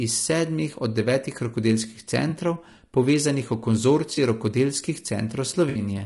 iz sedmih od devetih rokodelskih centrov, povezanih v Konzorcij rokodelskih centrov Slovenije.